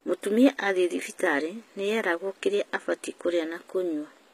Mũtumia athiĩ thibitarĩ ni eragwo kĩrĩa abatie kũrĩa na kũnywa